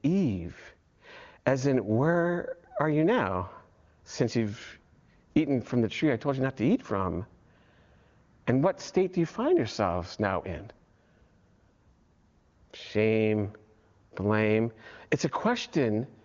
Eve, as in, where are you now since you've eaten from the tree I told you not to eat from? And what state do you find yourselves now in? Shame, blame. It's a question